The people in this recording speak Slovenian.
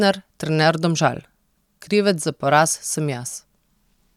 trener Domžal: 'Krivec za poraz sem jaz.